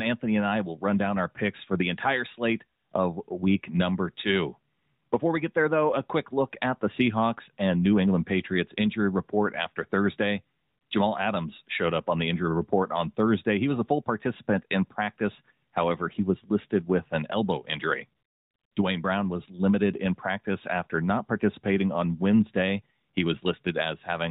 Anthony and I will run down our picks for the entire slate of week number two. Before we get there, though, a quick look at the Seahawks and New England Patriots injury report after Thursday. Jamal Adams showed up on the injury report on Thursday. He was a full participant in practice. However, he was listed with an elbow injury. Duane Brown was limited in practice after not participating on Wednesday. He was listed as having